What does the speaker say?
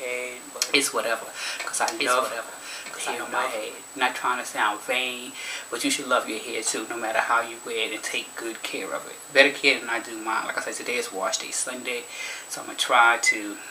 head, but it's whatever. Because I love the hair on my head. Not trying to sound vain, but you should love your hair too, no matter how you wear it, and take good care of it. Better care than I do mine. Like I said, today is wash day Sunday, so I'm going to try to